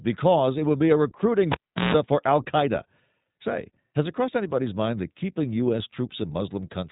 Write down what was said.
because it would be a recruiting for Al Qaeda. Say, has it crossed anybody's mind that keeping U.S. troops in Muslim countries